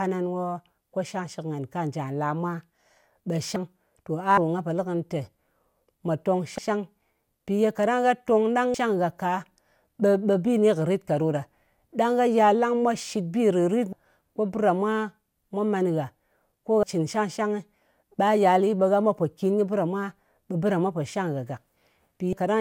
panna, ko shang shɨk ngan kwà njà la mwa, ɓe shang ɓang. To a ɗo nga po lɨ kɨnɨ tè mwa tong shang-shang. Mpi ye kaɗang gha tong ɗang shang gha ka, ɓe bi kɨni kɨ rit ka ɗo ɗa. Ɗang a yal ɗang mwa shɨt bi rìt-rit ko bɨ ɗa mwa, mwa man gha, ko cɨn shang-shangngɨ, ɓa yali, ɓe gha me pokin kɨ bɨ ɗa mwa, ɓe bɨ ɗa mwa pò shang nghà gak. Mpì kaɗang